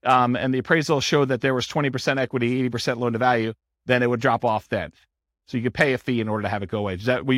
um, and the appraisal showed that there was 20% equity, 80% loan to value, then it would drop off then. So you could pay a fee in order to have it go away. Is that what